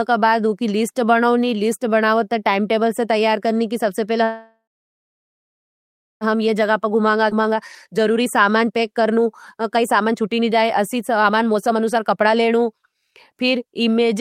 का बाद उ की लिस्ट बनाओनी, लिस्ट बनाओता, टाइम टेबल से तैयार करनी, कि सबसे पहला हम ये जगापा घुमंगा। जरूरी समान पैक करनू, केई समान छूट नी जाए। मौसम अनुसार कपड़ा लेनु, फिर इमैजिन